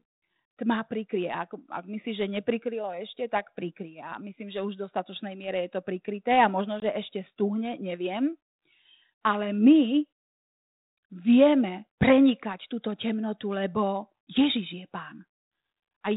tma prikrie. Ak, ak myslíš, že neprikrylo ešte, tak prikrie. A myslím, že už v dostatočnej miere je to prikryté a možno, že ešte stuhne, neviem. Ale my vieme prenikať túto temnotu, lebo Ježiš je pán. A